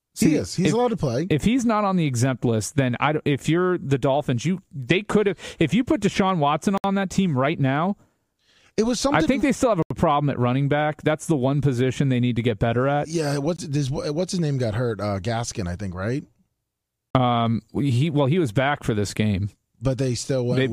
See, he is. He's if, allowed to play. If he's not on the exempt list, then I. If you're the Dolphins, you they could have. If you put Deshaun Watson on that team right now, it was something. I think they still have a problem at running back. That's the one position they need to get better at. Yeah, what's his, what's his name got hurt? Uh, Gaskin, I think, right? Um, he well, he was back for this game, but they still went they,